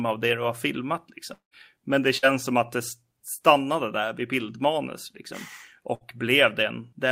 av det du har filmat liksom. Men det känns som att det stannade där vid bildmanus liksom. Och blev den, den